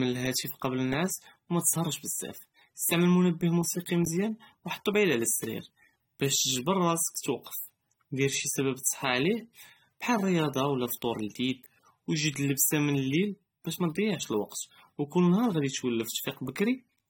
אלטלפון קבל אלנעאס ומתסהרש בזאף, אסטעמל מנבה מוסיקי מזיאן וחתו בעיד עלא אלסריר באש תג'בר ראסק תקוף, דר שי סבאב תצחה עלייה כחאל אלריאדה ו לא פטור לדזיד וגד אללבסה מן אללייל באש מתדיאעש אלווקט ו כל נהר גאדי תולף תפי קברי